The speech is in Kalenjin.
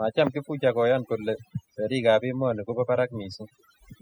macham Kifuja koyan kole serikak emoni kobo barak mising